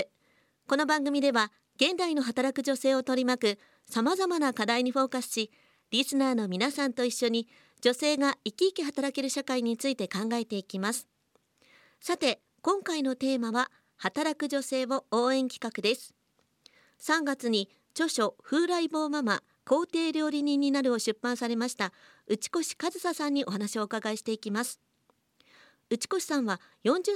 この番組では現代の働く女性を取り巻く様々な課題にフォーカスしリスナーの皆さんと一緒に女性が生き生き働ける社会について考えていきますさて今回のテーマは働く女性を応援企画です3月に著書風来坊ママ皇帝料理人になるを出版されました内越和沙さんにお話をお伺いしていきます内越さんは40